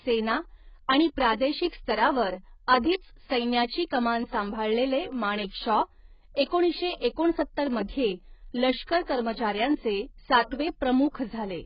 सेना आणि प्रादेशिक स्तरावर आधीच सैन्याची कमान सांभाळलेले माणेकशॉ, एकोणीसशे एकोणसत्तर मध्ये लष्कर कर्मचाऱ्यांचे सातवे प्रमुख झाले.